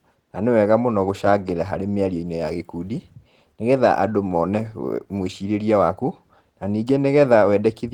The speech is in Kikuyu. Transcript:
na nĩ wega mũno gũcangĩra harĩ mĩario-inĩ ya gĩkundi, nĩ getha andũ mone mwĩcirĩrie waku, na ningĩ nĩgetha wendekithia